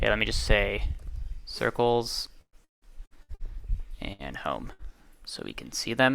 Yeah, let me just say circles and home so we can see them.